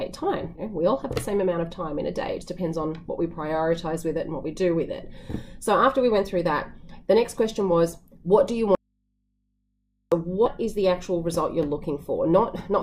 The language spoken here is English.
time know we all have the same amount of time in a day it just depends on what we prioritize with it and what we do with it so after we went through that the next question was what do you want so what is the actual result you're looking for? Not not